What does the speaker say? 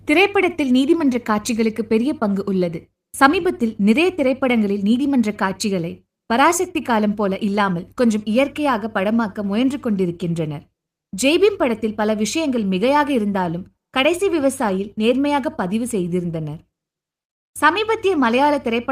திரைப்படத்தில் நீதிமன்ற காட்சிகளுக்கு பெரிய பங்கு உள்ளது சமீபத்தில் நிறைய திரைப்படங்களில் நீதிமன்ற காட்சிகளை பராசக்தி காலம் போல இல்லாமல் கொஞ்சம் இயற்கையாக படமாக்க முயன்று கொண்டிருக்கின்றனர் ஜெய்பீம் படத்தில் பல விஷயங்கள் மிகையாக இருந்தாலும் கடைசி விவசாயில் நேர்மையாக பதிவு செய்திருந்தனர் சமீபத்திய மலையாள